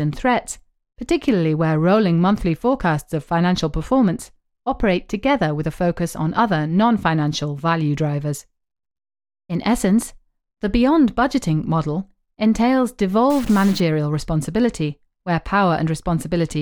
and threats, particularly where rolling monthly forecasts of financial performance operate together with a focus on other non financial value drivers. In essence, the beyond budgeting model entails devolved managerial responsibility, where power and responsibility